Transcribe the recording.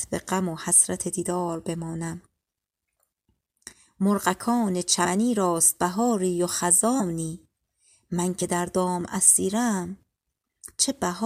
به غم و حسرت دیدار بمانم مرغکان چمنی راست بهاری و خزانی من که در دام اسیرم چه